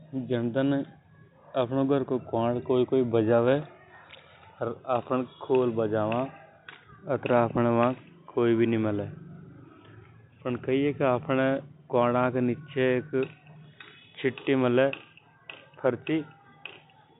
झड़े अपने। घर को क्वाड कोई कोई बजावे आपन खोल बा जावा अत्रे कोई भी नि मले। पण कई हे के कोई